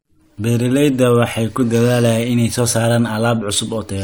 Beeraleydu waxay ku dadaalaan inay soo saaraan alaab cusub oo tayo